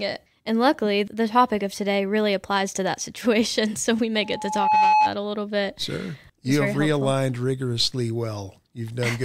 it. And luckily, the topic of today really applies to that situation, so we may get to talk about that a little bit. Sure. You have realigned helpful. rigorously well. You've done